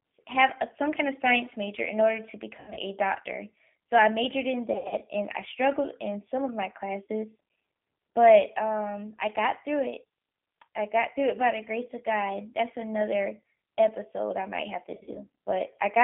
have a, some kind of science major in order to become a doctor. So I majored in that and I struggled in some of my classes, but um, I got through it. I got through it by the grace of God. That's another episode I might have to do, but I